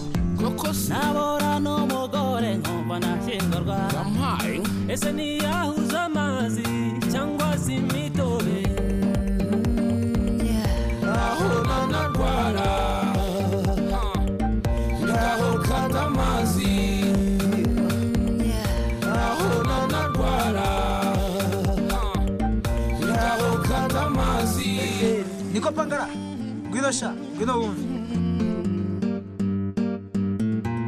nabura n'umugore nkumva nashyingurwa ese niyo niko pangara ngwino sha ngwino wumve